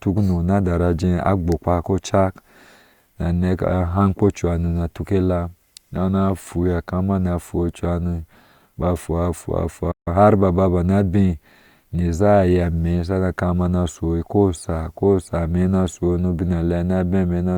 tuk hano na taraajee a gbokpa kocak na maak a hamke wha na ala nana atfun a kama na fua a cuha ho a fua ba fua har a ba na bai na zaye ameh shaga kama na shui kosa kosa mehna su nu bin alea na bai a meh na